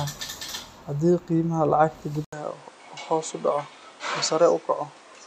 Haddii qiimaha lacagta gudaha uu hoos u dhaco ama sare u kaco